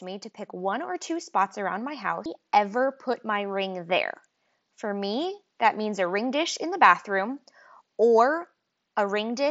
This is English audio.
me to pick one or two spots around my house ever put my ring there. For me, that means a ring dish in the bathroom or a ring